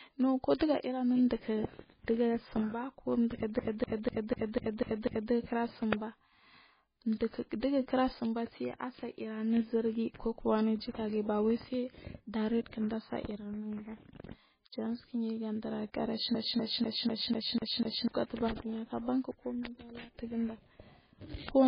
Now koɗuga irrinu ɗuku ɗiga sinba ko ɗuku ɗugakira sinba ɗukuɗ gukira sinbasuya ase irri anuzir giyi kukuwa anu jjikagi bawaisai ɗeret kikɗasai irri anunba jansuk yayi ga ɗiragari shinak gatabar ɗuniya abank kumai aga latugund kuwane